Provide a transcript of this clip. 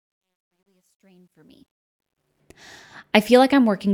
is really a strain for me. I feel like I'm working